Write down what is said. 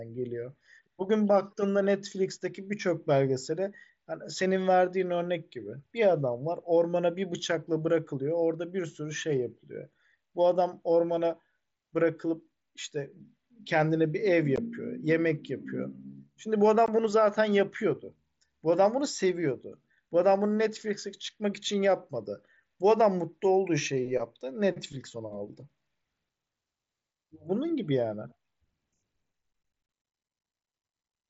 geliyor. Bugün baktığında Netflix'teki birçok belgesele yani senin verdiğin örnek gibi bir adam var ormana bir bıçakla bırakılıyor. Orada bir sürü şey yapılıyor. Bu adam ormana bırakılıp işte kendine bir ev yapıyor, yemek yapıyor. Şimdi bu adam bunu zaten yapıyordu. Bu adam bunu seviyordu. Bu adam bunu Netflix'e çıkmak için yapmadı. Bu adam mutlu olduğu şeyi yaptı. Netflix onu aldı. Bunun gibi yani.